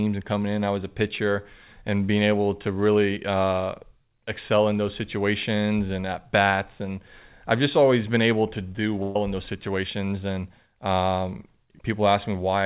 and coming in, I was a pitcher, and being able to really uh, excel in those situations and at bats, and I've just always been able to do well in those situations, and um, people ask me why